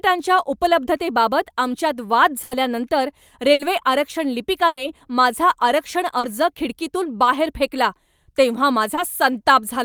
तिकिटांच्या उपलब्धतेबाबत आमच्यात वाद झाल्यानंतर रेल्वे आरक्षण लिपिकाने माझा आरक्षण अर्ज खिडकीतून बाहेर फेकला तेव्हा माझा संताप